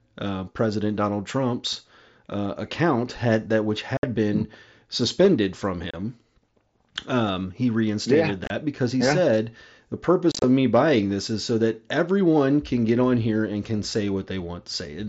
uh, President Donald Trump's uh, account had that which had been suspended from him. Um, he reinstated yeah. that because he yeah. said the purpose of me buying this is so that everyone can get on here and can say what they want to say, and